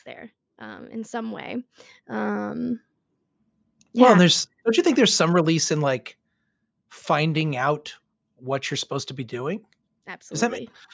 there um in some way um yeah. well there's don't you think there's some release in like finding out what you're supposed to be doing. Absolutely. Does that mean,